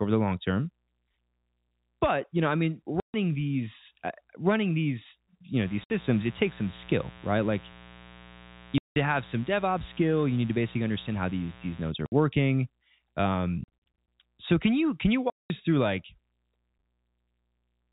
over the long term. But you know, I mean, running these, uh, running these, you know, these systems, it takes some skill, right? Like, you to have some DevOps skill. You need to basically understand how these these nodes are working. Um, so, can you can you walk us through like,